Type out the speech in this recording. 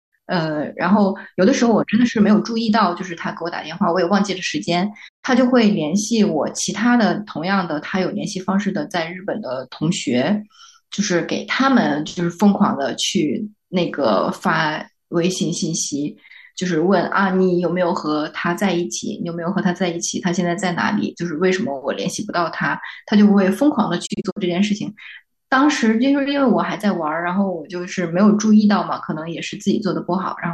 呃，然后有的时候我真的是没有注意到，就是他给我打电话，我也忘记了时间，他就会联系我其他的同样的他有联系方式的在日本的同学，就是给他们就是疯狂的去那个发微信信息，就是问啊你有没有和他在一起，你有没有和他在一起，他现在在哪里，就是为什么我联系不到他，他就会疯狂的去做这件事情。当时就是因为我还在玩然后我就是没有注意到嘛，可能也是自己做的不好，然